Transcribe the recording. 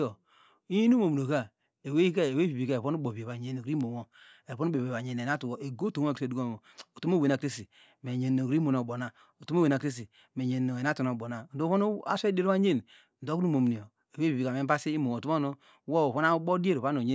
in numomunuka eweika ewayivivika evonu ubovi evanyen nukuru inionwo evonu ubovi evangenu anutuwo egotonwo utom oweyna krese menyenukwou imman ubona utomu owey na krese mkayom nu enatunown ubona ndo uvonu asweydier uva nyen ndokunu umomunuyo eweyvivika meabasi imonwo utomakunu wo uvon ubo dier uvom unyen